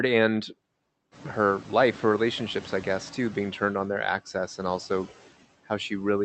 and her life, her relationships, I guess, too, being turned on their access and also how she really